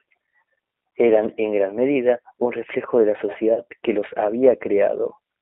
Eran en gran medida un reflejo de la sociedad que los había creado.